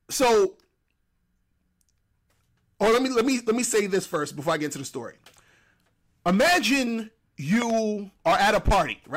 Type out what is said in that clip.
So, or let me let me let me say this first before I get into the story. Imagine you are at a party,